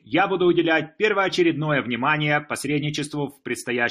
я буду уделять первоочередное внимание посредничеству в предстоящем